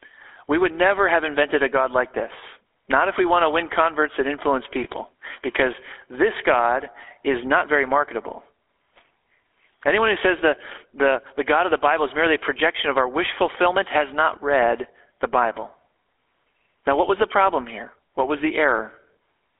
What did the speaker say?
We would never have invented a God like this. Not if we want to win converts and influence people, because this God is not very marketable. Anyone who says the, the, the God of the Bible is merely a projection of our wish fulfillment has not read the Bible. Now, what was the problem here? What was the error?